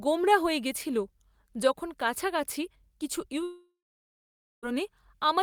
গোমড়া হয়ে গেছিল যখন কাছাকাছি কিছু কারণে